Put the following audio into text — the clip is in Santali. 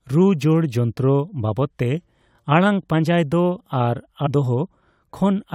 ᱨᱩᱼᱡᱚᱲ ᱡᱚᱱᱛᱨᱚ ᱵᱟᱵᱚᱫᱛᱮ ᱟᱲᱟᱝ ᱯᱟᱸᱡᱟᱭ ᱫᱚ ᱟᱨ ᱫᱚᱦᱚ ᱠᱷᱚᱱ